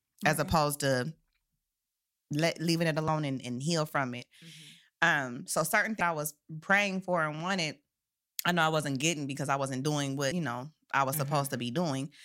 as opposed to let, leaving it alone and, and heal from it. Mm-hmm. Um, so certain I was praying for and wanted, I know I wasn't getting because I wasn't doing what, you know, I was mm-hmm. supposed to mm-hmm. be doing.